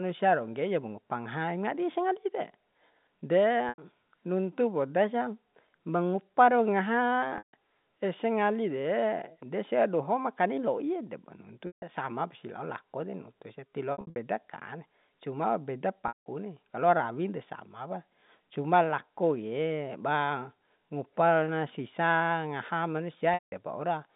manusia rau ngge'e jap ngupa ngaha aim ngadi se ngali de de nuntu poda sa ma ngupa ro ngaha ese ngali de de sia dohom kani loi edepa nuntusa samap si lao lako de nuntusa tioam beda kan cuma beda pahuni kalo rawin desama pa cuma lako ke ba ngupa ron sisa ngaha manusia edep waura